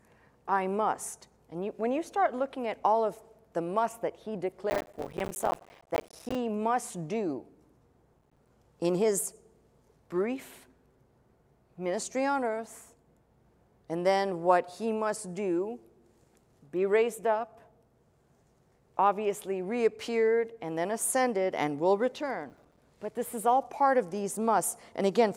I must. And you, when you start looking at all of the must that he declared for himself, that he must do, in his brief ministry on earth, and then what he must do be raised up, obviously reappeared, and then ascended, and will return. But this is all part of these musts. And again,